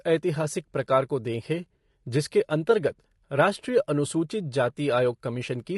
ऐतिहासिक प्रकार को देखें जिसके अन्तर्गत राष्ट्रीय अनुसूचित जाति आयोग कमीशन की